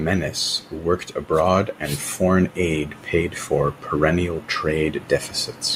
Yemenis working abroad and foreign aid paid for perennial trade deficits.